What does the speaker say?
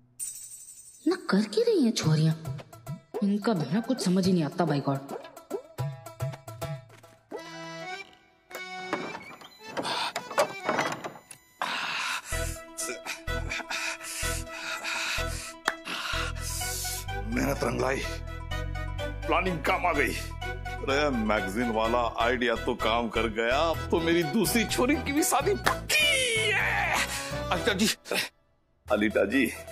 ना कर के रही है छोरिया इनका बिना कुछ समझ ही नहीं आता भाई गॉड मेहनत रंग लाई प्लानिंग काम आ गई अरे मैगजीन वाला आइडिया तो काम कर गया अब तो मेरी दूसरी छोरी की भी शादी पक्की है अलीटा जी अलीटा जी